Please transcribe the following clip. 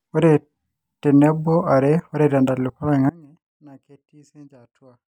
ore tenebo ore te ntalipa o loingangi